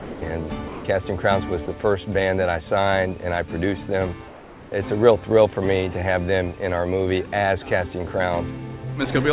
and Casting Crowns was the first band that I signed and I produced them. It's a real thrill for me to have them in our movie as Casting Crowns. It's gonna be